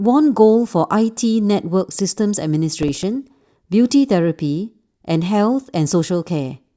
won gold for I T network systems administration beauty therapy and health and social care